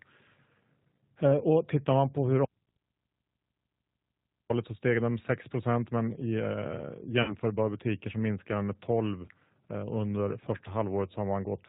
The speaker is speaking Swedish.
Och tittar man på hur kvartalet så steg den med 6 men i jämförbara butiker så minskade den med 12 Eh, under första halvåret så har man gått